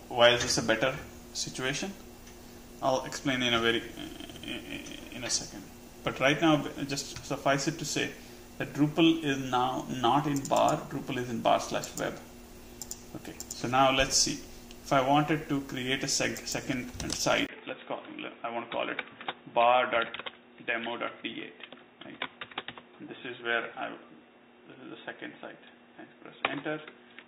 why is this a better situation? I'll explain in a very in a second. But right now, just suffice it to say that Drupal is now not in bar. Drupal is in bar slash web. Okay. So now let's see. If I wanted to create a second site, let's call. I want to call it bar.demo.d8. Right. this is where I. This is the second site. I press enter.